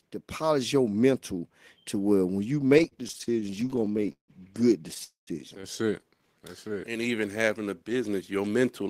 to polish your mental to where when you make decisions, you're gonna make good decisions. That's it. That's it. And even having a business, your mental,